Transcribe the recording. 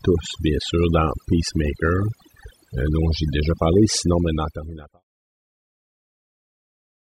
tous, bien sûr, dans Peacemaker, euh, dont j'ai déjà parlé, sinon mais dans Terminator. D'ailleurs, on fait une